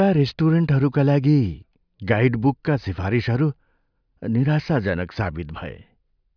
रेस्टुरेन्टहरूका लागि गाइडबुकका सिफारिसहरू निराशाजनक साबित भए।